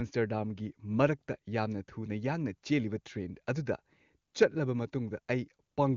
ꯑꯝꯁ꯭ꯇꯔꯗꯥꯝꯒꯤ ꯃꯔꯛꯇ ꯌꯥꯝꯅ ꯊꯨꯅ ꯌꯥꯡꯅ ꯆꯦꯜꯂꯤꯕ ꯇ꯭ꯔꯦꯟ ꯑꯗꯨꯗ ꯆꯠꯂꯕ ꯃꯇꯨꯡꯗ ꯑꯩ ꯄꯥꯡꯒꯜ